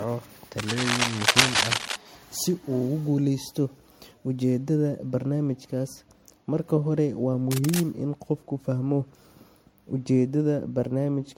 talooyin muhiim ah si uu ugu guuleysto ujeeddada barnaamijkaas. Marka hore, waa muhiim in qofku fahmo ujeeddada barnaamijka